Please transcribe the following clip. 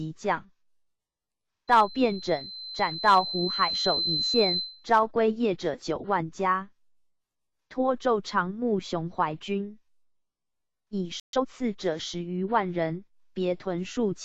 降。到汴准，斩到湖海守以县，招归业者九万家，托奏长木熊怀军，以收赐者十余万人。别屯数